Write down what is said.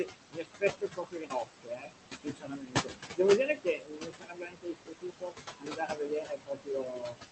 mi aspetto cose grosse, eh, sinceramente. Devo dire che non mi sarebbe neanche dispiaciuto andare a vedere proprio qualche